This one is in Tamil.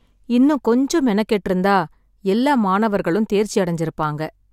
இன்னும் கொஞ்சம் மெனக்கெட்டு இருந்தா எல்லா மாணவர்களும் தேர்ச்சி அடஞ்சுருப்பாங்க.